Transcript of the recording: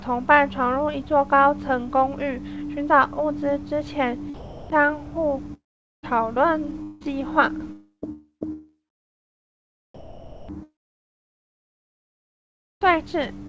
同伴闯入一座高层公寓，寻找物资之前相互讨论计划。对峙。